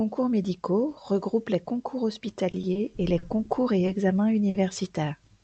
concours médicaux regroupent les concours hospitaliers et les concours et examens universitaires.